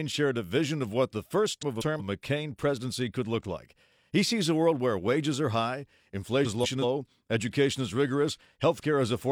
shared a vision of what the first term of a McCain presidency could look like. He sees a world where wages are high, inflation is low, education is rigorous, healthcare is